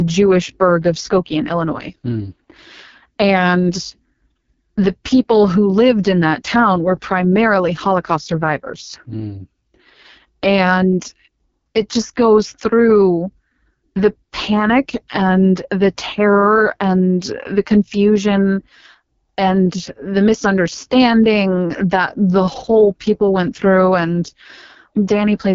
Jewish burg of Skokie in Illinois. Mm. And the people who lived in that town were primarily Holocaust survivors. Mm. And it just goes through the panic and the terror and the confusion and the misunderstanding that the whole people went through and Danny plays